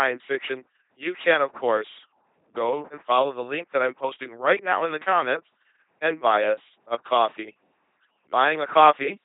science fiction, you can, of course, go and follow the link that I'm posting right now in the comments and buy us a coffee. Buying a coffee